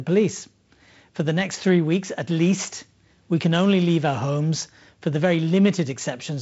police. For the next three weeks at least, we can only leave our homes for the very limited exceptions